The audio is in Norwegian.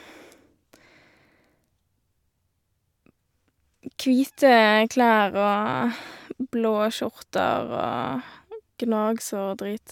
Kvite klær og blåe skjorter og gnagsår og drit.